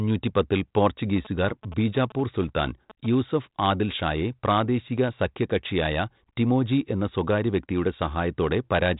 അഞ്ഞൂറ്റി പത്തിൽ പോർച്ചുഗീസുകാർ ബിജാപൂർ സുൽത്താൻ, യൂസഫ് ആദിൽ ഷായെ പ്രാദേശിക സഖ്യകക്ഷിയായ ടിമോജി എന്ന സ്വകാര്യ വ്യക്തിയുടെ സഹായത്തോടെ